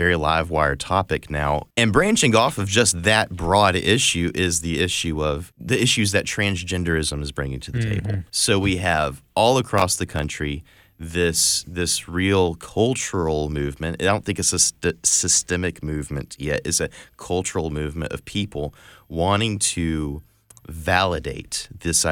very live wire topic now. And branching off of just that broad issue is the issue of the issues that transgenderism is bringing to the mm-hmm. table. So we have all across the country this this real cultural movement. I don't think it's a st- systemic movement yet. It's a cultural movement of people wanting to validate this